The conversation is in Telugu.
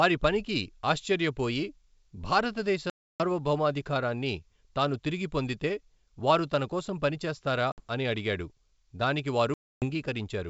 వారి పనికి ఆశ్చర్యపోయి, భారతదేశ సార్వభౌమాధికారాన్ని తాను తిరిగి పొందితే, వారు తన కోసం పని చేస్తారా అని అడిగాడు, దానికి వారు అంగీకరించారు.